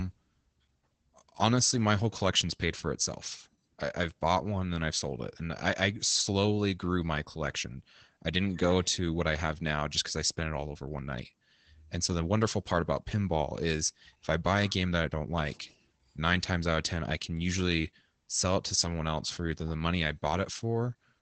them, honestly, my whole collection's paid for itself. I, have bought one and I've sold it. And I, I, slowly grew my collection. I didn't go to what I have now just because I spent it all over one night. And so the wonderful part about pinball is if I buy a game that I don't like, nine times out of 10, I can usually sell it to someone else for either the money I bought it for